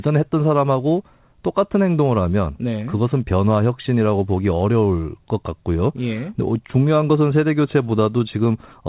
예전에 했던 사람하고 똑같은 행동을 하면 네. 그것은 변화 혁신이라고 보기 어려울 것 같고요. 예. 근데 중요한 것은 세대 교체보다도 지금 어,